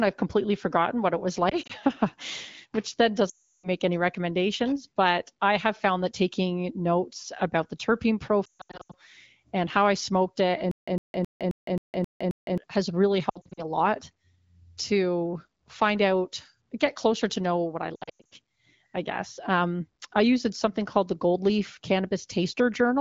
I've completely forgotten what it was like, which then doesn't make any recommendations. But I have found that taking notes about the terpene profile and how I smoked it and has really helped me a lot to find out, get closer to know what I like, I guess. Um, I use something called the Gold Leaf Cannabis Taster Journal.